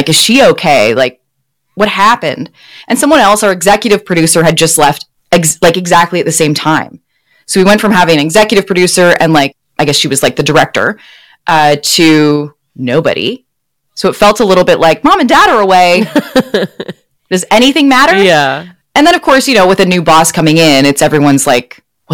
is she okay? Like, what happened? And someone else, our executive producer, had just left ex- like exactly at the same time. So we went from having an executive producer and like, I guess she was like the director uh, to nobody. So it felt a little bit like mom and dad are away. Does anything matter? Yeah. And then, of course, you know, with a new boss coming in, it's everyone's like,